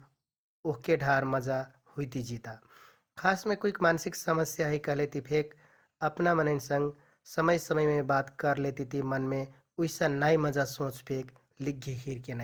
ओहके ढार मजा हुइति जिता । खासमे कुइक मानसिक समस्या है कहलेति फेक अपना मनैंन संघ समय समयमे बात करलेतिति मनमे उइसन नाइ मजा सोंच फेक लिग्घे हिरके